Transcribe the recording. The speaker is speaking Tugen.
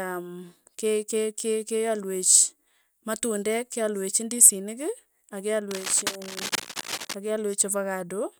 keam ke- ke- ke- kealwech matundek, kealwech ndisinik ak kealwech iin ak kealwech ovacado